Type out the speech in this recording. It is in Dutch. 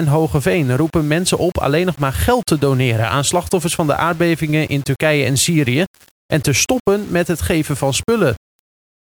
Hogeveen roepen mensen op alleen nog maar geld te doneren aan slachtoffers van de aardbevingen in Turkije en Syrië en te stoppen met het geven van spullen.